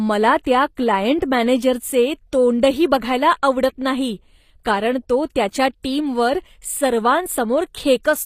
मला त्या क्लायंट मॅनेजरचे तोंडही बघायला आवडत नाही कारण तो त्याच्या टीमवर सर्वांसमोर खेकसतो.